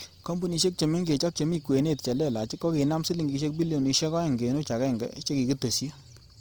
Kompunisiek che mengech ak chemi kwenet che lelach kokinaam silingisiek bilionisiek oeng kenuch agenge che kikitesyi.